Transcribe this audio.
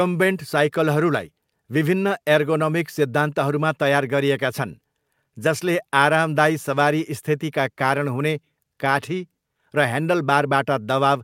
recumbent साइकलहरूलाई विभिन्न ergonomic सिद्धान्तहरूमा तयार गरिएका छन् जसले आरामदायी सवारी स्थितिका कारण हुने काठी र ह्यान्डलबारबाट दबाव